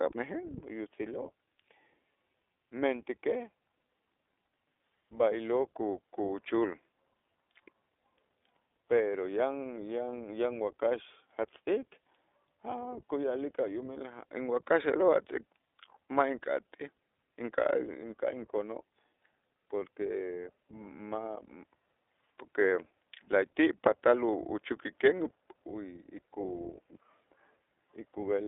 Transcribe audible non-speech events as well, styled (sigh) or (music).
ka' mejen yutziloo', mentäkej b'aylo' ku- kuchul, pero yan yan yan wakax jach tz'iik a' kuya'lik a' yumilej inwakax a'lo' a' tz'iik ma' ink'atij inka'aj inka'aj inkono' porque ma' que la'ayti' patal u- uchukiken (unintelligible) ukub'el